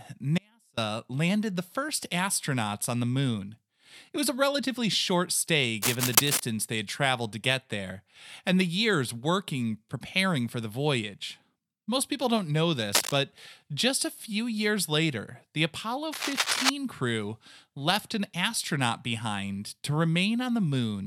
NASA landed the first astronauts on the moon. It was a relatively short stay given the distance they had traveled to get there, and the years working preparing for the voyage. Most people don't know this, but just a few years later, the Apollo 15 crew left an astronaut behind to remain on the moon